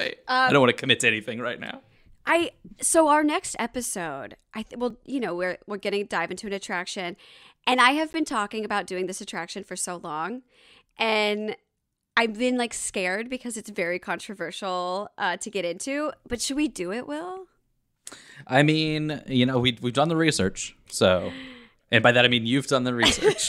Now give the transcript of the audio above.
Um, I don't want to commit to anything right now. I so our next episode, I th- well, you know, we're we're getting dive into an attraction, and I have been talking about doing this attraction for so long, and I've been like scared because it's very controversial uh, to get into. But should we do it, Will? I mean, you know, we we've done the research, so, and by that I mean you've done the research.